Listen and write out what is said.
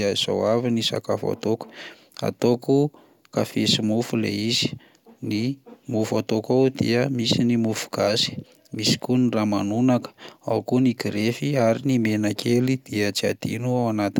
izao ny sakafo ataoko: ataoko kafe sy mofo ilay izy, ny mofo ataoko ao dia misy ny mofogasy, misy koa ny ramanonaka, ao koa ny grefy ary ny menakely dia tsy adino ao